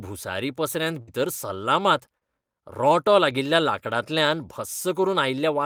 भुसारी पसऱ्यार भितर सरलां मात, रोंटो लागिल्ल्या लांकडांतल्यान भस्स करून आयिल्ल्या